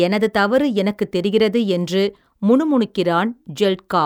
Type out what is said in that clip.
எனது தவறு, எனக்குத் தெரிகிறது என்று, முணுமுணுக்கிறான் ஜெல்ட்காவ்.